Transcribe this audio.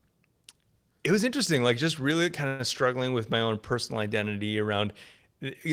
it was interesting. Like just really kind of struggling with my own personal identity around,